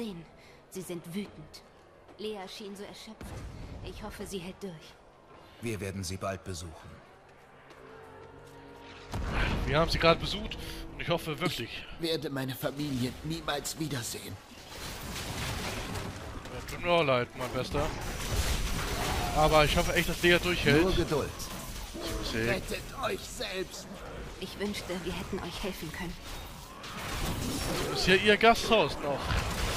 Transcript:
sehen. Sie sind wütend. Lea schien so erschöpft. Ich hoffe, sie hält durch. Wir werden sie bald besuchen. Wir haben sie gerade besucht und ich hoffe wirklich. Ich werde meine Familie niemals wiedersehen. Ja, tut mir auch leid, mein Bester. Aber ich hoffe echt, dass der durchhält. Nur Geduld. Rettet euch selbst. Ich wünschte, wir hätten euch helfen können. Das ist ja ihr Gasthaus noch.